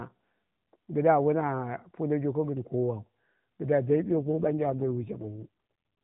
Kɨdda woi wun pulle joko ko kowau kɨdda amboi ɓanjekap wu jaɓowu,